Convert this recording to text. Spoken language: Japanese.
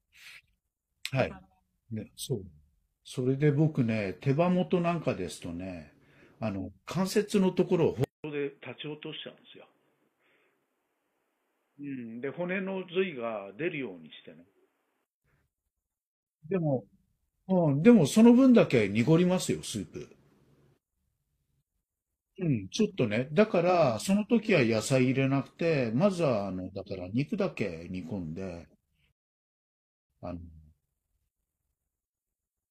え、はい。ね、そう。それで僕ね、手羽元なんかですとね、あの関節のところを包丁で立ち落としちゃうんですよ。うん、で骨の髄が出るようにしてね。でも、うん、でもその分だけ濁りますよ、スープ。うん、ちょっとね、だから、その時は野菜入れなくて、まずは、あの、だから肉だけ煮込んで、あの、